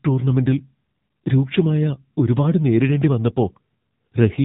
ടൂർണമെന്റിൽ രൂക്ഷമായ ഒരുപാട് നേരിടേണ്ടി വന്നപ്പോ റഹീം